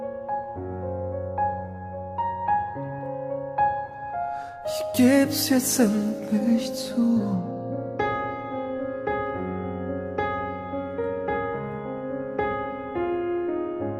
Ich geb's jetzt endlich zu.